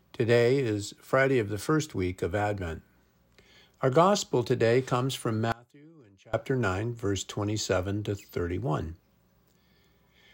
Today is Friday of the first week of Advent. Our gospel today comes from chapter 9, verse 27 to 31.